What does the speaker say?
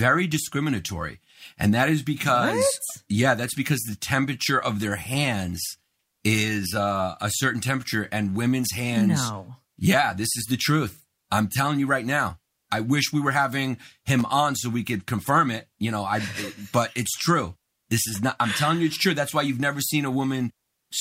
very discriminatory, and that is because what? yeah, that's because the temperature of their hands is uh, a certain temperature and women's hands. No. Yeah, this is the truth. I'm telling you right now. I wish we were having him on so we could confirm it. You know, I, but it's true. This is not, I'm telling you, it's true. That's why you've never seen a woman